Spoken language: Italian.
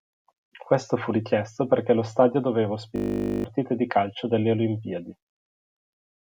Questo fu richiesto perché lo stadio doveva ospitare partite di calcio delle olimpiadi.